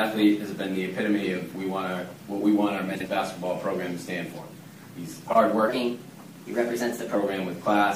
athlete has been the epitome of we want our, what we want our men's basketball program to stand for. He's hardworking. He represents the program with class.